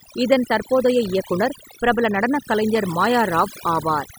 இதன் தற்போதைய இயக்குனர் பிரபல நடனக் கலைஞர் மாயா ராவ் ஆவார்.